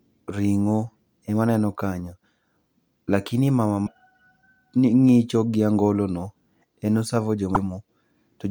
ring'o ema aneno kanyo. Lakini mama mang'icho gi angolono, en osavo joma chiemo to